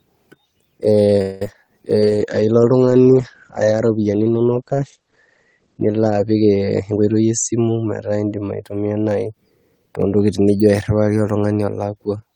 ailo oltung'ani aya iropiyiani inonok cash nilo apik enkoitoi esimu metaa iidim aitumiaa naai toontokitin nijio airriwaki oltung'ani olakua